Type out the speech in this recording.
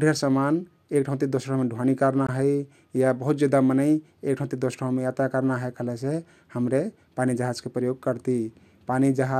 ढेर समान एक ठाउँति दोसर ठाउँमे ढुवानी कर्ना हइ या बहुत हेदा मनै एक ठाउँति दोसर ठाउँमे यात्रा करना हइ कहलेसे हम्रे पानी जहाजके प्रयोग करती । पानी जहाज